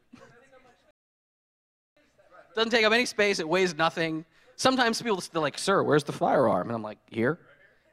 Doesn't take up any space. It weighs nothing. Sometimes people, they're like, sir, where's the firearm? And I'm like, here.